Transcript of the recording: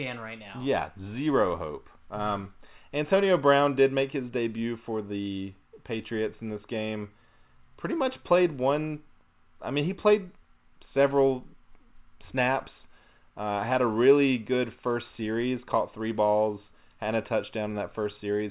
fan right now. Yeah, zero hope. Um, Antonio Brown did make his debut for the Patriots in this game. Pretty much played one. I mean, he played several snaps uh, had a really good first series, caught three balls, had a touchdown in that first series.